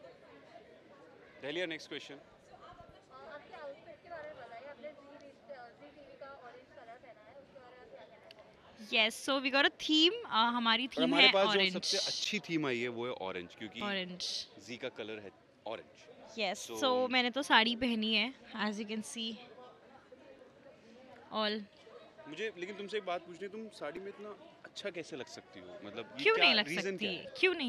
dahlia next question yes so we got a theme हमारी theme है orange सबसे अच्छी थीम आई है वो है ऑरेंज क्योंकि ऑरेंज जी का कलर है ऑरेंज यस सो मैंने तो साड़ी पहनी है as you can see all मुझे लेकिन तुमसे एक बात पूछनी है तुम साड़ी में इतना अच्छा कैसे लग सकती हो मतलब क्यों नहीं लग सकती क्यों नहीं